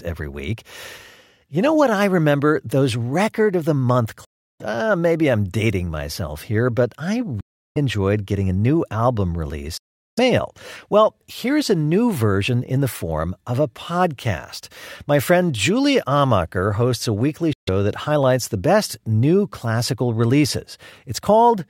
every week? You know what I remember? Those record of the month Uh, maybe I'm dating myself here, but I really enjoyed getting a new album release mail. Well, here's a new version in the form of a podcast. My friend Julie Amacher hosts a weekly show that highlights the best new classical releases. It's called